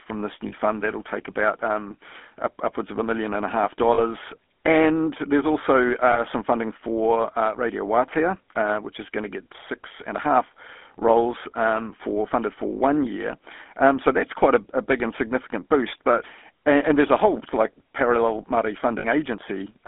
from this new fund. That'll take about um, up, upwards of a million and a half dollars. And there's also uh, some funding for uh, Radio Watea, uh, which is going to get six and a half roles um, for funded for one year. Um, so that's quite a, a big and significant boost. But and, and, there's a whole like parallel Māori funding agency,